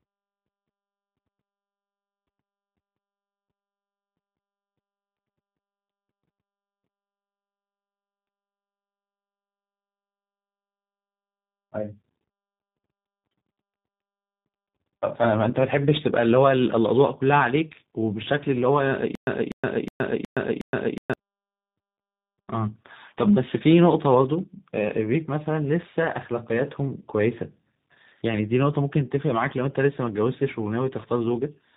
أيوة. ف- فما انت ما تحبش تبقى اللي هو ال- الاضواء كلها عليك وبالشكل اللي هو اه طب بس في نقطة برضه آه، الريف مثلا لسه اخلاقياتهم كويسة يعني دي نقطة ممكن تفرق معاك لو انت لسه ما اتجوزتش وناوي تختار زوجة